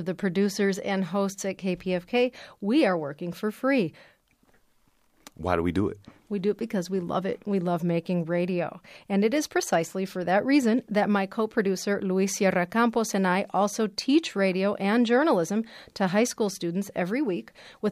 of the producers and hosts at KPFK, we are working for free why do we do it? We do it because we love it. We love making radio. And it is precisely for that reason that my co producer, Luis Sierra Campos, and I also teach radio and journalism to high school students every week with